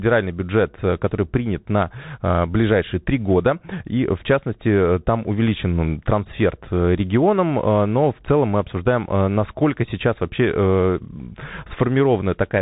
федеральный бюджет, э, который принят на э, ближайшие три года. И, в частности, э, там увеличен трансферт регионам, но в целом мы обсуждаем, насколько сейчас вообще сформирована такая